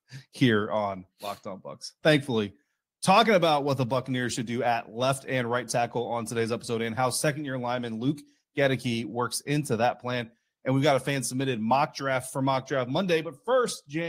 here on Locked On Bucs. Thankfully, talking about what the Buccaneers should do at left and right tackle on today's episode and how second year lineman Luke Goedeke works into that plan. And we've got a fan submitted mock draft for mock draft Monday. But first,